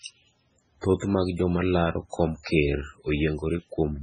Thoth mag joma laro kom ker oyiengore kuom